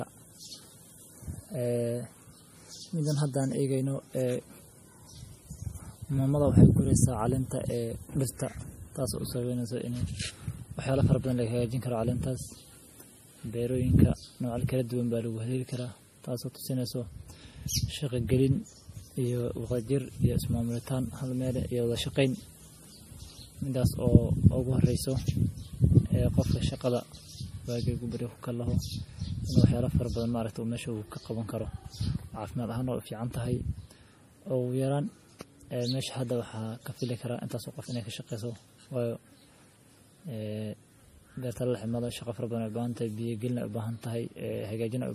Ee midan haddaan eegayno ee muumada u hey guraysa calaamta ee dhirta taas usoo waynayso inay waxyaalo farbadan leeyahay gaajin karo caleentaas, beeroyinka noocaal kale duwan baadhiigu hadheeli karaa. Taas oo tuusanayso shaqo gelin iyo waqooyi jir iyo ismaamulkeedaan hadho meel ee yoodaa shaqeyn midaas oo ugu hor reyso. Qofka shaqada baagaga badana ku kalla aho inuu waxyaalo farbad maareyto maashu ka qaban karo. Caafimaad ahaan oo fiican tahay. Ugu yaraan meeshada waxaa ka filaya karaa intaasoo qof inee ka shaqeysaa. Waa ee beerta la xamaynayo shaqo farbadan ay baahan tahay. Iyo gelin ay u baahan tahay. Hegaajin ay u